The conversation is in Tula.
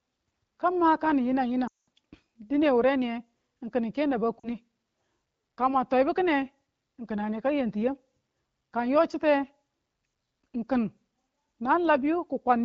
ka makan yinang yinang dine wureni ye ng ki̱n ke naba kunne ka mwang twaibu ki̱ne ki̱n ane yan ti̱ yam ka ng yo chite ng ki̱n nan labiyu ki̱ kwan